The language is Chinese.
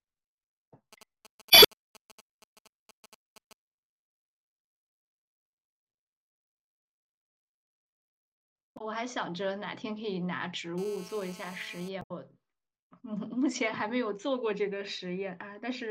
我我还想着哪天可以拿植物做一下实验，我嗯目前还没有做过这个实验啊，但